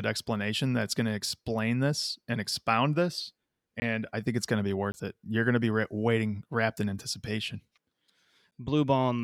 explanation that's going to explain this and expound this, and I think it's going to be worth it. You're going to be ra- waiting, wrapped in anticipation blue balling